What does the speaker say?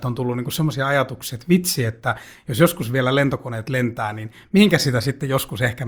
on tullut niin sellaisia ajatuksia, että vitsi, että jos joskus vielä lentokoneet lentää, niin mihinkä sitä sitten joskus ehkä